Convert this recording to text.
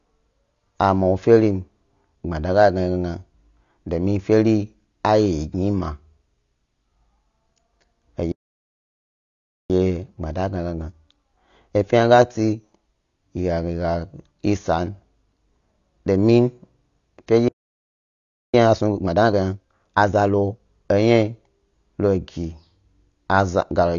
ama woferin, gbmada a gna yi gna domin feri a yi gni ma, he dye gbmada a gna yi gna efe hna ga tsi hega hega dyi sam domi fedye a snu gbmada hna ge yna a zalo gna lo gi, ga lo